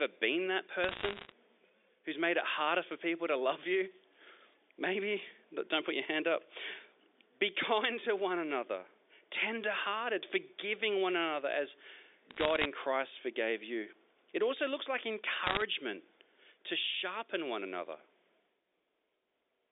been that person who's made it harder for people to love you? Maybe. Don't put your hand up. Be kind to one another, tender hearted, forgiving one another as God in Christ forgave you. It also looks like encouragement to sharpen one another.